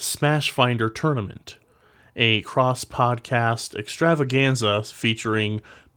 Smash Finder tournament a cross podcast extravaganza featuring